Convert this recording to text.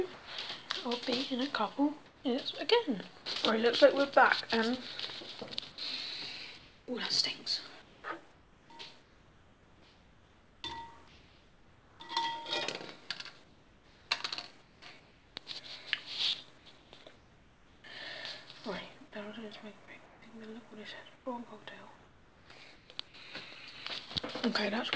I'll be in a couple minutes again. Or it looks like we're back and um, all that stinks. Okay, that's